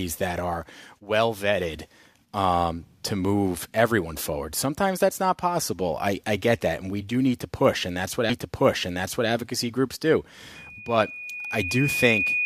that are well vetted um, to move everyone forward. Sometimes that's not possible. I, I get that. And we do need to push, and that's what advocacy groups do. But I do think